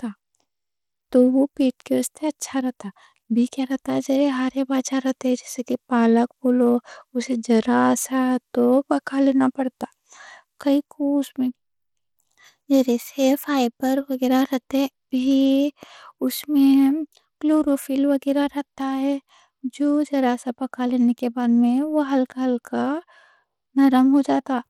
اور ہری پتے جیسے کہ پالک بولو، اسے ذرا سا تو پکا لینا پڑتا، کائیں کوں اس میں فائبر وغیرہ رہتے، اور اس میں کلورو فِل وغیرہ رہتا ذرا سا پکا لینے کے بعد وہ ہلکا ہلکا نرم ہو جاتا،